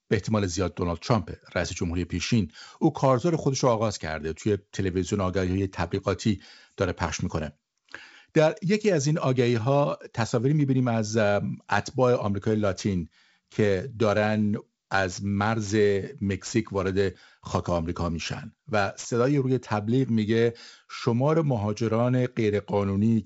به احتمال زیاد دونالد ترامپ رئیس جمهوری پیشین او کارزار خودش رو آغاز کرده توی تلویزیون آگاهی های تبلیغاتی داره پخش میکنه در یکی از این آگهی ها تصاویری میبینیم از اتباع آمریکای لاتین که دارن از مرز مکزیک وارد خاک آمریکا میشن و صدای روی تبلیغ میگه شمار مهاجران غیرقانونی